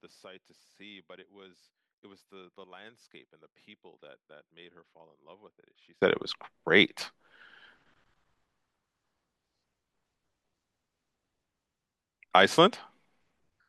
the sight to see, but it was it was the the landscape and the people that that made her fall in love with it. She said it was great. Iceland?